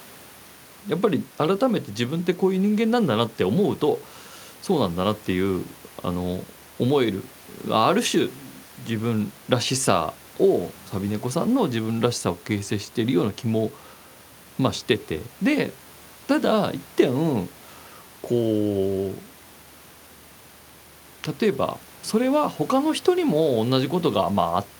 やっぱり改めて自分ってこういう人間なんだなって思うとそうなんだなっていうあの思えるある種自分らしさをサビ猫さんの自分らしさを形成しているような気も、まあ、しててでただ一点こう例えばそれは他の人にも同じことがまああっ